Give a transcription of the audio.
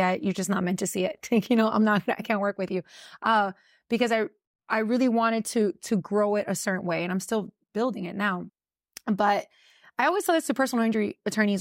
yet, you're just not meant to see it. you know, I'm not, I can't work with you. Uh, because I, I really wanted to, to grow it a certain way and I'm still building it now. But I always tell this to personal injury attorneys